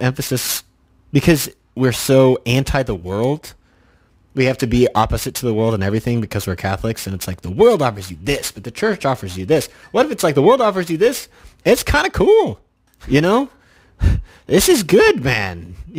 emphasis because we're so anti the world we have to be opposite to the world and everything because we're Catholics and it's like the world offers you this, but the church offers you this. What if it's like the world offers you this? It's kind of cool, you know? this is good, man.